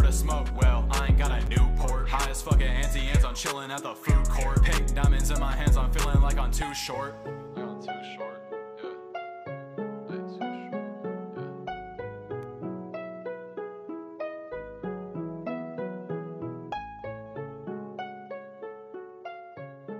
the smoke, well, I ain't got a Newport. High as fucking Auntie Anne's, I'm chilling at the food court. Pink diamonds in my hands, I'm feeling like I'm too short.